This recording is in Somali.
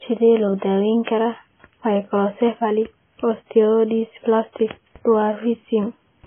Sidee loo daweyn karaa microcephalic osteodysplastic dwarfism